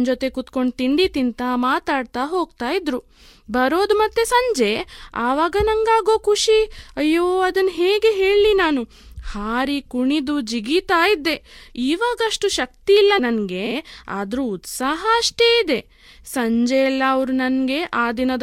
ಜೊತೆ ಕೂತ್ಕೊಂಡು ತಿಂಡಿ ತಿಂತಾ ಮಾತಾಡ್ತಾ ಹೋಗ್ತಾ ಇದ್ರು ಬರೋದು ಮತ್ತೆ ಸಂಜೆ ಆವಾಗ ನಂಗಾಗೋ ಖುಷಿ ಅಯ್ಯೋ ಅದನ್ನು ಹೇಗೆ ಹೇಳಲಿ ನಾನು ಹಾರಿ ಕುಣಿದು ಜಿಗೀತಾ ಇದ್ದೆ ಇವಾಗಷ್ಟು ಶಕ್ತಿ ಇಲ್ಲ ನನಗೆ ಆದರೂ ಉತ್ಸಾಹ ಅಷ್ಟೇ ಇದೆ ಸಂಜೆಯೆಲ್ಲ ಅವರು ನನಗೆ ಆ ದಿನದ